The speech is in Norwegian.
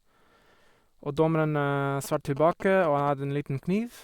Og dommeren svarte tilbake, og han hadde en liten kniv.